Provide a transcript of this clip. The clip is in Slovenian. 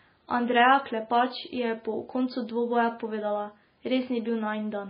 Andreja Klepač je po koncu dvoboja povedala: 'Res ni bil najin dan.